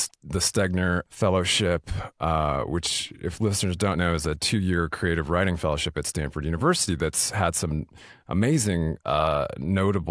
the Stegner Fellowship, uh, which, if listeners don't know, is a two year creative writing fellowship at Stanford University that's had some amazing, uh, notable,